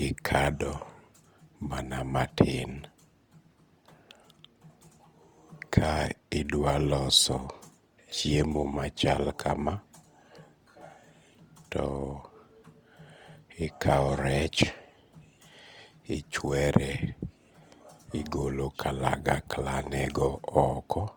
gi kado mana matin, ka idwaloso chiemo machal kama, to ikawo rech to ichwere to igolo kalagaklago oko